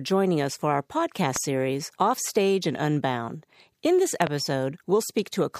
joining us for our podcast series, Offstage and Unbound. In this episode, we'll speak to